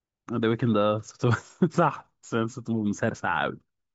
ذا ويكند اه صوته صح سام صوته مسرسع قوي